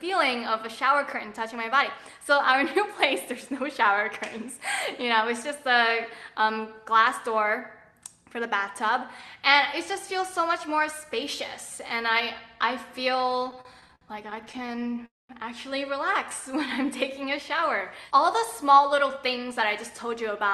feeling of a shower curtain touching my body. So our new place, there's no shower curtains. You know, it's just a um, glass door for the bathtub. And it just feels so much more spacious. And I, I feel like I can actually relax when I'm taking a shower. All the small little things that I just told you about